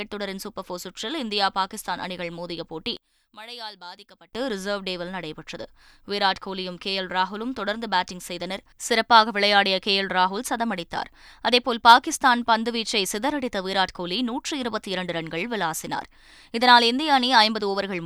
தொடரின் சூப்பர் போர் சுற்றில் இந்தியா பாகிஸ்தான் அணிகள் மோதிய போட்டி மழையால் பாதிக்கப்பட்டு ரிசர்வ் டேவில் நடைபெற்றது விராட் கோலியும் கே எல் ராகுலும் தொடர்ந்து பேட்டிங் செய்தனர் சிறப்பாக விளையாடிய கே எல் ராகுல் சதமடித்தார் அதேபோல் பாகிஸ்தான் பந்துவீச்சை சிதறடித்த விராட் கோலி நூற்று இருபத்தி இரண்டு ரன்கள் விளாசினார் இதனால் இந்திய அணி ஐம்பது ஓவர்கள்